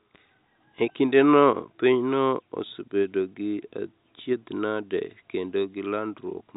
E kindeno pinyno osebedo gi achiedh nade kedo gi landruok